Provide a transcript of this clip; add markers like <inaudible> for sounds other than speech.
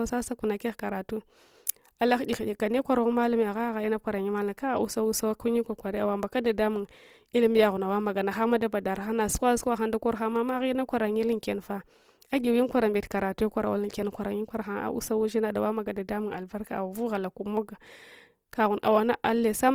sasakunne kegh karat <noise> uala ghuriks ghu’ika nuwi korawun mallume aha’ aha ins kwarayi mallum kai usawa usawa kunyi kokari awambaka ɗaɗamung ilimiya ghung maganahangma dabadar ghangnasukogha sukogha hang dakor hang mama agha ina kwarayil unkenfah agiawin kwara mbet karatuwe kwarawun le unken kwarayen kwarshang ah'us aws ushinsd awamaga dadamung albarka awaghuvala mogga kaghung dughwanga allaisa